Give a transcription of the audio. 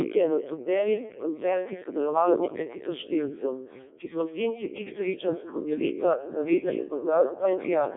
je na stoterih koncertih sodelovalo nekaj tisoč pevcev, ki so v senci teh srečanj skozi leta navezali poznanstva in prijateljstva.